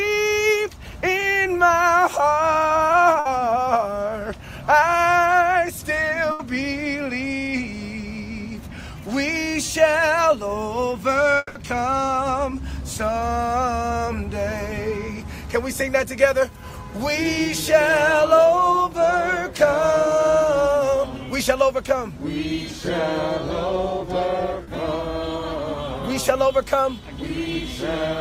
deep in my heart I still believe we shall overcome someday. Can we sing that together? We shall overcome. We shall overcome. We shall overcome. We shall overcome. We shall